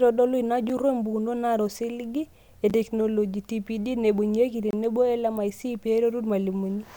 eitodolua ina jurro impukunot naata osiligi etekinoloji, TPD naibung'ieki, tenebo LMIC peeretu irmalimuni.